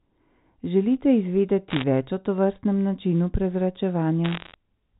Želite izvedeti več o tovrstnem načinu prezračevanja?